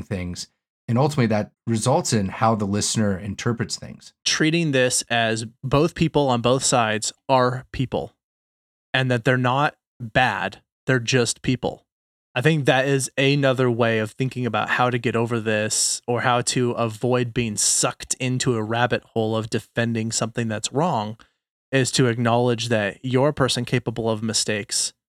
things. And ultimately, that results in how the listener interprets things. Treating this as both people on both sides are people and that they're not bad, they're just people. I think that is another way of thinking about how to get over this or how to avoid being sucked into a rabbit hole of defending something that's wrong is to acknowledge that you're a person capable of mistakes